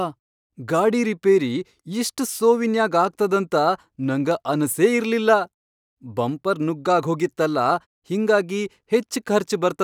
ಗಾಡಿ ರಿಪೇರಿ ಇಷ್ಟ್ ಸೋವಿನ್ಯಾಗ್ ಆಗ್ತದಂತ ನಂಗ ಅನಸೇ ಇರ್ಲಿಲ್ಲಾ! ಬಂಪರ್ ನುಗ್ಗಾಗ್ಹೋಗಿತ್ತಲಾ ಹಿಂಗಾಗಿ ಹೆಚ್ಚ್ ಖರ್ಚ್